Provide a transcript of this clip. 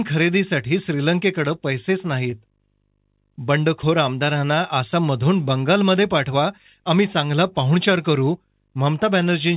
खरेदीसाठी श्रीलंकेकडं पैसेच नाहीत बंडखोर आमदारांना आसाममधून बंगालमध्ये पाठवा आम्ही चांगला पाहुणचार करू ममता बॅनर्जींची